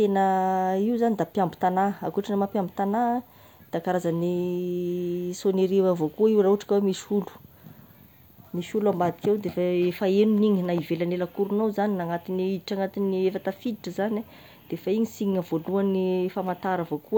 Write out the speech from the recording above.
tena io zany de mpiamby tagna, ankoatry ny maha mpiamby tagna dia karazagny sonnerie avy koa io rah ohatry ka oa misy olo misy olo ambadika ao de efa efa henony igny efa na ivelane lakoronao zany na agnatiny na hiditry agnatiny na efa tafiditry zany a, dia efa iny signe voalohany famantaragna avy akoa.